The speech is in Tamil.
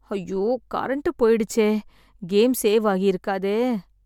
ஐயோ! கரண்டு போயிடுச்சே! Game save ஆகியிருக்காதே!